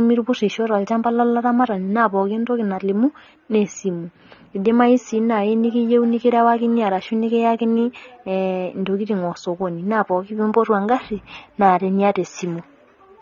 irpurisho naa esimu naretisho o kulie oitoi kumok naaretisho esimu